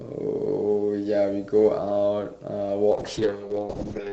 so ya we go out uh walk here walk